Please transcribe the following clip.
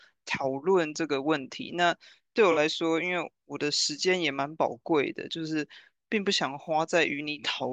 讨论这个问题。那对我来说，因为我的时间也蛮宝贵的，就是并不想花在与你讨